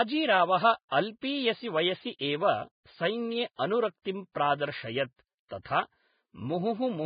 बाजीरावः अल्पीयसि वयसि एव सैन्ये अनुरक्तिं प्रादर्शयत्, तथा मुहुः